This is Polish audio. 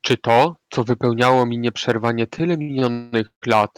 "Czy to, co wypełniało mi nieprzerwanie tyle minionych lat,